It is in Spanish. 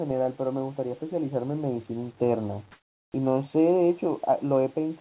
general, pero me gustaría especializarme en medicina interna. Y no sé, de hecho, a- lo he pensado